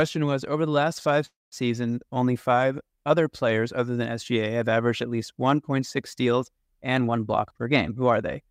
question was: Over the last five seasons, only five other players other than SGA have averaged at least 1.6 steals and one block per game. Who are they?